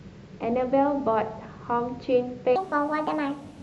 Anabelle bought Hum Chim Peng for Waldemar